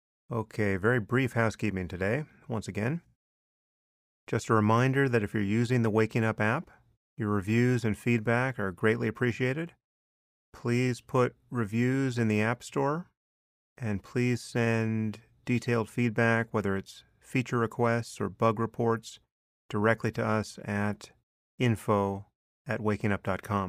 Okay, very brief housekeeping today, once again. Just a reminder that if you're using the Waking Up app, your reviews and feedback are greatly appreciated. Please put reviews in the App Store and please send detailed feedback, whether it's feature requests or bug reports, directly to us at info at wakingup.com.